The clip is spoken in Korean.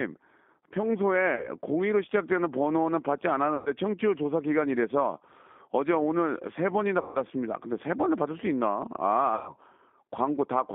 평소에 02로 시작되는 번호는 받지 않았는데 청취율 조사 기간이라서 어제 오늘 세 번이나 받았습니다. 근데 세 번을 받을 수 있나? 아, 아. 광고 다